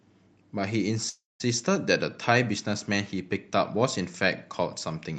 but he insisted that the Thai businessman he picked up was in fact called something